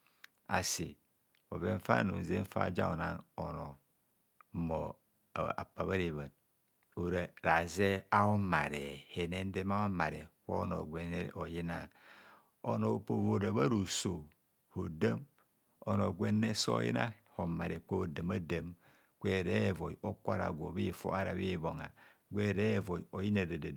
asi bhoven fa num nze fa ja bhona onor mmo apa bha rebhan ora razep a'homare hene ade me a'omare kwonor gwenne oyina, onor opovova bharoso hodam onor gwenne soyina homare kwa hodama dam kwere voi aku ara gwo bhifo ara bhaibhongha gwere voi oyina rada